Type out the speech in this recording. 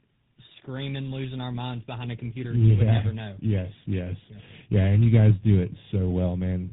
screaming, losing our minds behind a computer. Yeah. You would never know. Yes, yes, yeah. yeah. and you guys do it so well, man,